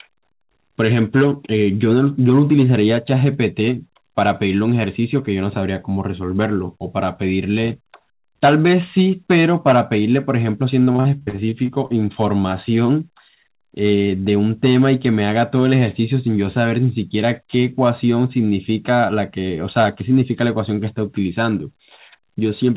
por ejemplo, eh, yo no, yo no utilizaría ChatGPT para pedirle un ejercicio que yo no sabría cómo resolverlo o para pedirle Tal vez sí, pero para pedirle, por ejemplo, siendo más específico, información eh, de un tema y que me haga todo el ejercicio sin yo saber ni siquiera qué ecuación significa la que, o sea, qué significa la ecuación que está utilizando. Yo siempre